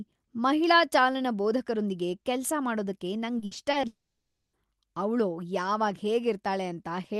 ಮಹಿಳಾ ಚಾಲನಾ ಬೋಧಕರೊಂದಿಗೆ ಕೆಲ್ಸ ಮಾಡೋದಕ್ಕೆ ನಂಗ್ ಇಷ್ಟ ಅವ್ಳು ಯಾವಾಗ್ ಹೇಗ್ ಇರ್ತಾಳೆ ಅಂತ